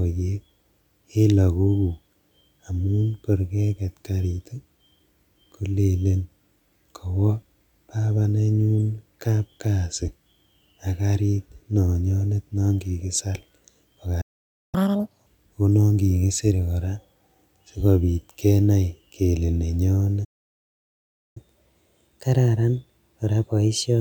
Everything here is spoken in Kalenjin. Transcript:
boiboiyet en lagoguk amun kor keket karit ii, kolelen kowo baba nenyuun kapkasi ak karit nonyonet non kikisal kokararanit oo non kikisir koraa sikobit kenai kele nenyonet, kararan koraa boisioni